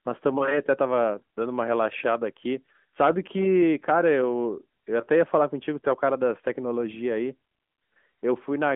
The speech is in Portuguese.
mas também aí, até tava dando uma relaxada aqui. Sabe que, cara, eu eu até ia falar contigo, tu é o cara das tecnologias aí. Eu fui na